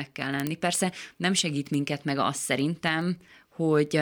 kell lenni. Persze nem segít minket meg az szerintem, hogy,